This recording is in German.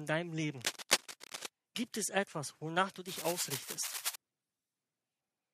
in deinem Leben? Gibt es etwas, wonach du dich ausrichtest?